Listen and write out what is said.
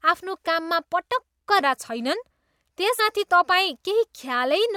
आफ्नो काममा पटक्क राम्रा छैनन्। त्यसमाथि तपाईँ केही ख्यालै